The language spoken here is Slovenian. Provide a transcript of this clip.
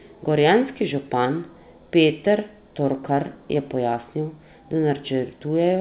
Gorjanski župan Peter Torkar je pojasnil, da načrtujejo